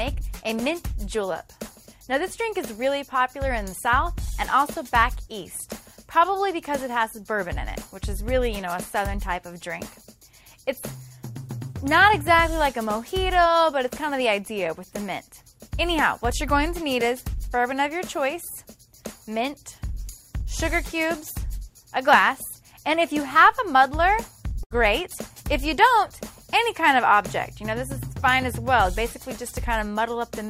make a mint julep. Now this drink is really popular in the South and also back East, probably because it has bourbon in it, which is really, you know, a Southern type of drink. It's not exactly like a mojito, but it's kind of the idea with the mint. Anyhow, what you're going to need is bourbon of your choice, mint, sugar cubes, a glass, and if you have a muddler, great, if you don't, any kind of object, you know, this is fine as well, basically just to kind of muddle up the